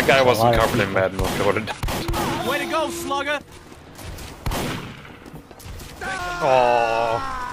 guy wasn't covered in Mad Milk, I would have died. Way to go, Slugger! Oh,